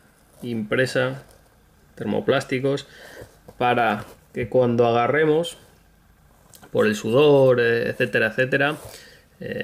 impresa, termoplásticos, para que cuando agarremos por el sudor, eh, etcétera, etcétera,